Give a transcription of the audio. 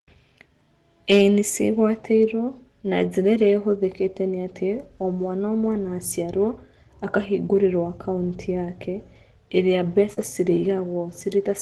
Ĩĩ nĩcigwatĩirwo , na njĩra ĩrĩa ĩhũthĩkĩte nĩatĩ, o mwana o mwana aciarwo, akahingũrĩrwo akaunti yake ĩrĩa mbeca cirĩigagwo cirĩta